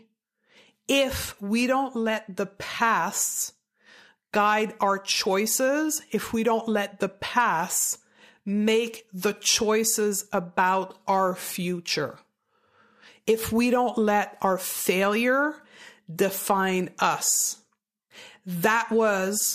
if we don't let the past guide our choices, if we don't let the past make the choices about our future, if we don't let our failure define us. That was